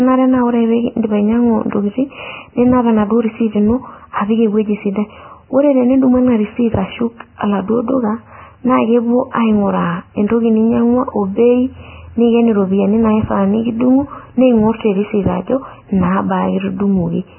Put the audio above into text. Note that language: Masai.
kenare na wore ake pe iidip ainyang'u intokitin, ninap enaduo risiit ino apik ewueji sidai. Ore tenidumu ena risiit ashuk oladuo duka, na kepuo aing'uraa entoki ninyang'ua o bei, niken iropiyiani naifaa nikidung'u, neing'or te risiit ajo inabaa kitudung'uoki.